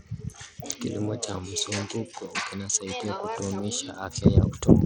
Kilimo cha mzunguko kinasaidia kudumisha afya ya udongo.